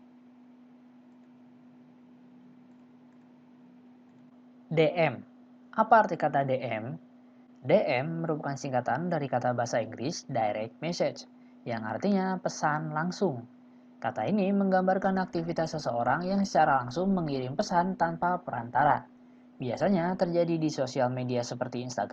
DM. Apa arti kata DM? DM merupakan singkatan dari kata bahasa Inggris direct message, yang artinya pesan langsung. Kata ini menggambarkan aktivitas seseorang yang secara langsung mengirim pesan tanpa perantara. Biasanya terjadi di sosial media seperti Instagram,